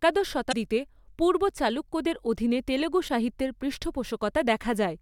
একাদশ শতাব্দীতে, পূর্ব চালুক্যদের অধীনে তেলুগু সাহিত্যের পৃষ্ঠপোষকতা দেখা যায়।